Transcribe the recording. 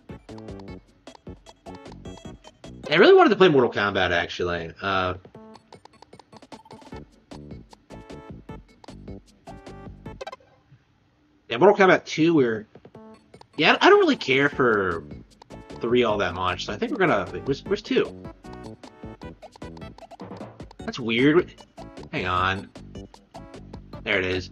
play Mortal Kombat actually. Uh, yeah, Mortal Kombat 2, we're. Yeah, I don't really care for 3 all that much, so I think we're gonna. Where's, where's 2? That's weird. Hang on. There it is.